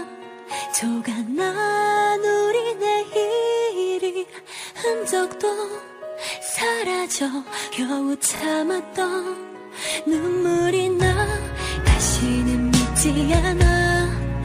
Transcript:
조각난 우리 내일이 흔적도 사라져 겨우 참았던 눈물이 나 다시는 믿지 않아